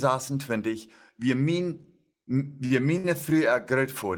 1926, wie mein, wie meine früher Großvater,